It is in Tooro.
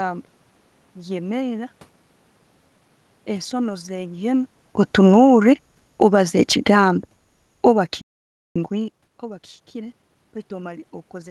yemera, ensoni zeyiyemu, otunure, obaze ekigambo orba kigwi, orba kihikire baitu omalire okozereki,